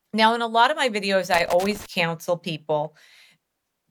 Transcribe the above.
Now, in a lot of my videos, I always counsel people